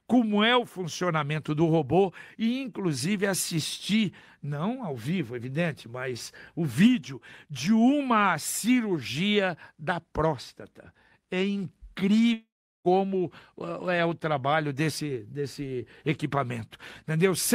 como é o funcionamento do robô e, inclusive, assisti, não ao vivo, evidente, mas o vídeo de uma cirurgia da próstata. É incrível incrível como eh, é o trabalho desse, desse equipamento, entendeu? Sem